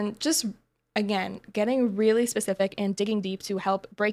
just again, getting really specific and digging deep to help break